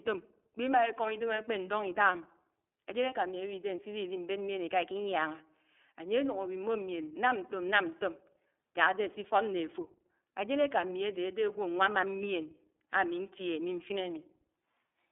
ntom- ikpimáñikọ̀m idém ákpéndọ́n̄ idáhàm, ájén ékà àmi ádé ànsiwo imbén nyién iká iki inyinñà, ànyè ánùñ àwi imbó nyien nnám ntôm nnám ntôm jak ádé sifọ́ nè àfò Ájén ékà àmí ádè ádè ágwó añwámmá mièn ámi ntiègè mi mfin ámi.